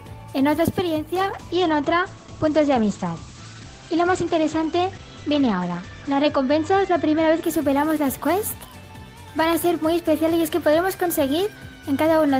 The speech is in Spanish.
en otra experiencia y en otra puntos de amistad. Y lo más interesante viene ahora. Las recompensas la primera vez que superamos las quests van a ser muy especiales y es que podremos conseguir en cada uno